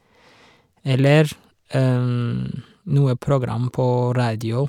Eller noe program på radio.